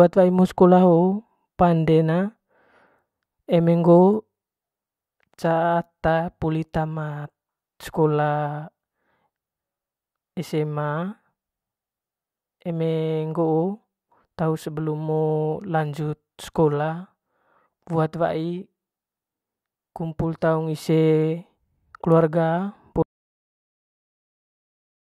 wuat wai eme ngoo skola hoo panden a eme ngoo ca ata eme poli tamat sekola esema eme nggo tau sebelum ngo lanjut skola wuat wai kumpul taung ise kelurga poli